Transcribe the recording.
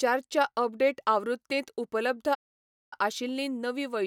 च्या अपडेट आवृत्तींत उपलब्ध आशिल्लीं नवीं